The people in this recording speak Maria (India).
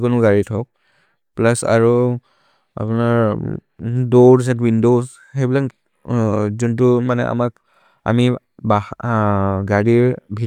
जिकोनु घारि थौक्। प्लुस्, अरो, अबुनर्, दूर्स् अन्द् विन्दोव्स्। हेब् लन्ग्, जुन्तो, मने, अमक्, अमि, घारिर्,